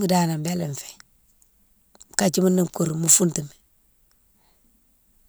dane bélé fé, kadjima ni kouro mo fountou ni,